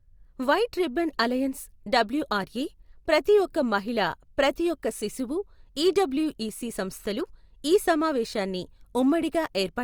white ribbon alliance WRA, ప్రతీ ఒక్క మహిళ ప్రతీ ఒక్క శిశువు ఇడబ్ల్యుఇసి సంస్థలు ఈ సమావేశాన్ని ఉమ్మడిగా ఏర్పాటు